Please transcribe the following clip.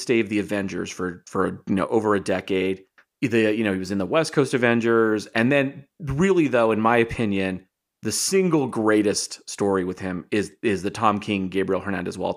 of the Avengers for for you know over a decade. The you know he was in the West Coast Avengers, and then really though, in my opinion, the single greatest story with him is is the Tom King Gabriel Hernandez